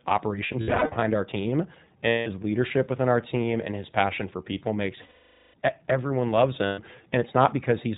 operations yeah. guy behind our team and his leadership within our team and his passion for people makes everyone loves him and it's not because he's